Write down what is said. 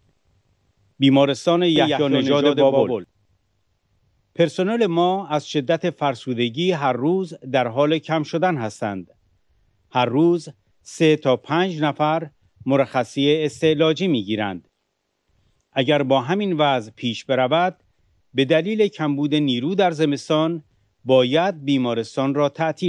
بیمارستان یحیی نژاد بابل پرسنل ما از شدت فرسودگی هر روز در حال کم شدن هستند. هر روز سه تا پنج نفر مرخصی استعلاجی می گیرند. اگر با همین وضع پیش برود به دلیل کمبود نیرو در زمستان باید بیمارستان را تعطیل